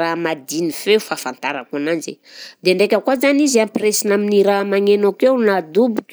raha mahadiny feo fahafantarako ananjy, dia indraika koa zany izy ampiraisina amin'ny raha magneno akeo na doboka